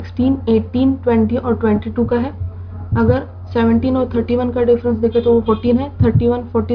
sixteen eighteen twenty और twenty two का है अगर सेवनटीन और थर्टी वन का डिफरेंस देखें तो वो फोर्टीन है थर्टी वन फोर्टी